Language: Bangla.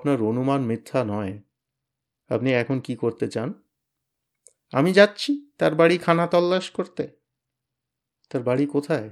আপনার অনুমান মিথ্যা নয় আপনি এখন কি করতে চান আমি যাচ্ছি তার বাড়ি খানা তল্লাশ করতে তার বাড়ি কোথায়